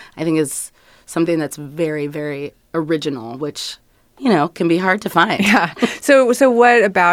I think it's something that's very, very original, which you know can be hard to find. Yeah. So, so what about